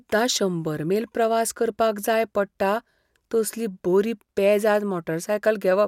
शंबर मेल प्रवास करपाक जाय पडटा तसली बरी पेजाद मोटारसायकल घेवप